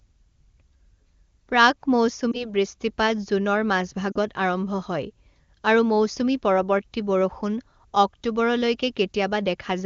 প্ৰাক মৌচুমী বৃষ্টিপাত জুনৰ মাজভাগত আৰম্ভ হয় আৰু মৌচুমী পৰৱৰ্তী বৰষুণ অক্টোবৰলৈকে কেতিয়াবা দেখা